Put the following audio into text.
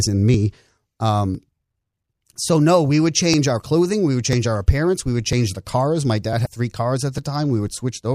and me. Um, so no, we would change our clothing, we would change our appearance, we would change the cars. My dad had three cars at the time. We would switch those